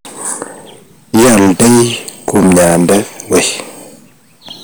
ioldei kumyande wei?